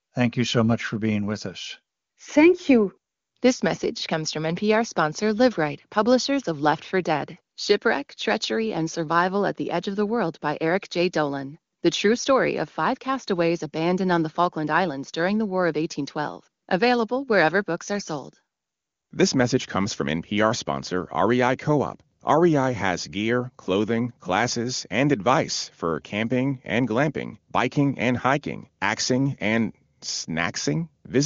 Thank you so much for being with us. Thank you. This message comes from NPR sponsor Liveright, publishers of Left for Dead Shipwreck, Treachery, and Survival at the Edge of the World by Eric J. Dolin. The true story of five castaways abandoned on the Falkland Islands during the War of 1812. Available wherever books are sold. This message comes from NPR sponsor REI Co op REI has gear, clothing, classes, and advice for camping and glamping, biking and hiking, axing and snacksing. Visit